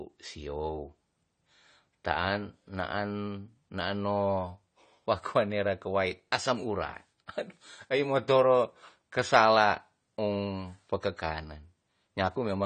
siow taan naan naan no wakuan nera kuai asam urat ado ai mo toro kesala um pekekanen nyaku memang